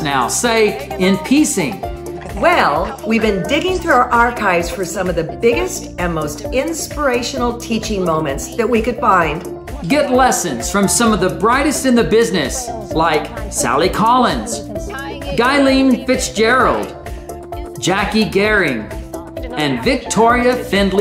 now, say in piecing? Well, we've been digging through our archives for some of the biggest and most inspirational teaching moments that we could find. Get lessons from some of the brightest in the business, like Sally Collins, Gyleen Fitzgerald, Jacquie Gering, and Victoria Findlay